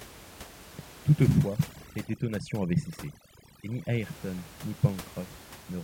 Toutefois, les détonations avaient cessé, et ni Ayrton ni Pencroff ne